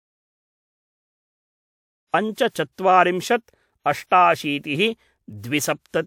पञ्चचत्वारिंशत् अष्टाशीति: द्विसप्तति: